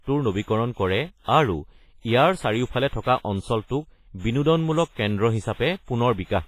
হ্ৰদটোৰ নৱীকৰণ কৰে, আৰু ইয়াৰ চাৰিওফালে থকা অঞ্চলটোক বিনোদনমূলক কেন্দ্ৰ হিচাপে পুনৰ বিকাশ